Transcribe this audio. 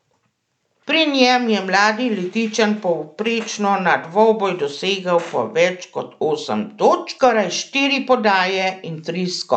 Pri njem je mladi Litijčan povprečno na dvoboj dosegal po več kot osem točk, skoraj štiri podaje in tri